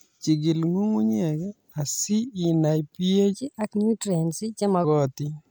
Jigil nyung'unyek asi inai PH ak nutrients che makotin